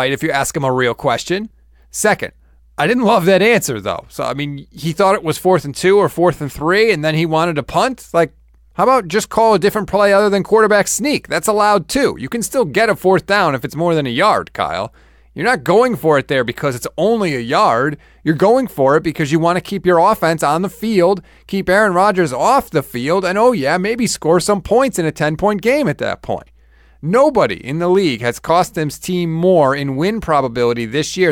if you ask him a real question. Second, I didn't love that answer though. So I mean, he thought it was fourth and two or fourth and three, and then he wanted to punt. Like, how about just call a different play other than quarterback sneak? That's allowed too. You can still get a fourth down if it's more than a yard, Kyle. You're not going for it there because it's only a yard. You're going for it because you want to keep your offense on the field, keep Aaron Rodgers off the field, and oh, yeah, maybe score some points in a 10 point game at that point. Nobody in the league has cost them team more in win probability this year